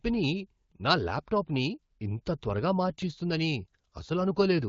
Company నా ల్యాప్టాప్ని ఇంత త్వరగా మార్చి ఇస్తుందని అసలు అనుకోలేదు!